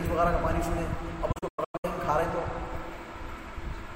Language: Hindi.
वगैरह का पानी उसमें अब उसको पकड़ के हम खा रहे तो